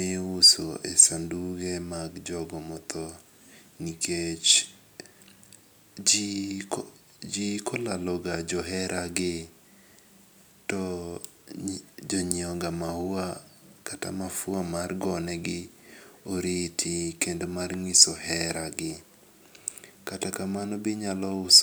miuso e sanduge mag jogo modho nikech ji kokaloga johera gi to ji ng'ieo ga maua kata mafua mar go negi oriti kendo mar nyiso hera gi. Kata kamano binyalo uso